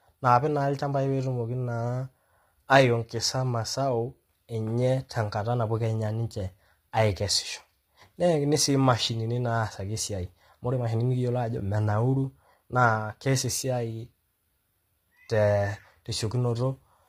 naapik naa ilchambai peetumoki naa aiongesa masao enye te nkata kenya napuo ninche aikesisho, neyakini sii mashinini naasaki esiaai amu ore mashinini nikiyolo ajo menauru naa keyas esiai te siekunoto,